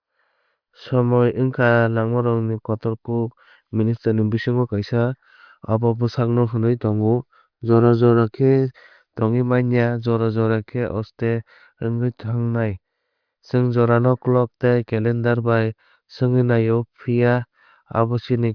Somoi wngkha langmani kotorkuk misterirokni bisingo kaisa obo bwskango hinwui tongo. Jora jora khe tongwui man ya jora jora khe auste wngwui thangnai. Chwng jora no clock tei calendar bai swngwi naio. Phiya abo chini